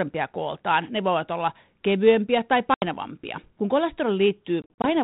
suurempia kooltaan, ne voivat olla kevyempiä tai painavampia. Kun kolesteroli liittyy